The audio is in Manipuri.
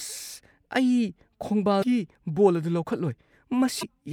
ꯑꯁ, ꯑꯩ ꯈꯣꯡꯕꯥꯜꯗꯒꯤ ꯕꯣꯜ ꯑꯗꯨ ꯂꯧꯈꯠꯂꯣꯏ꯫ ꯃꯁꯤ